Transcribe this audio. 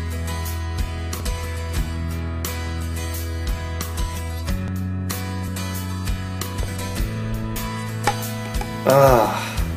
Ah,